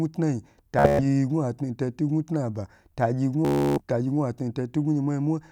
che ata